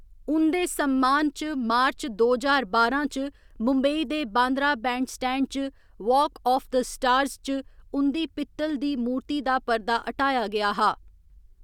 उं'दे सम्मान च मार्च दो ज्हार बारां च मुंबई दे बांद्रा बैंडस्टैंड च वाक आफ द स्टार्स च उं'दी पित्तल दी मूरती दा पर्दा हटाया गेआ हा।